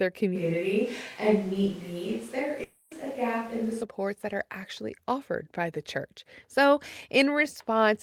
their community and meet needs, there a gap in the supports that are actually offered by the church. So, in response,